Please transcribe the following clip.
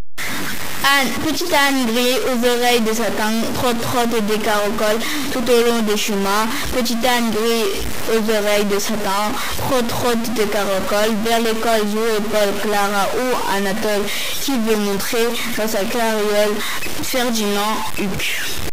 petite anne gris aux oreilles de satin, trotte trotte et des caracoles tout au long des chemins. Petite anne gris aux oreilles de satin, trotte trotte de caracoles vers l'école Zoé Paul, Clara ou Anatole qui veut montrer dans sa carriole Ferdinand Huck.